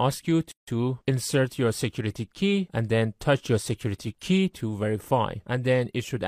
ask you to insert your security key and then touch your security key to verify. And then it should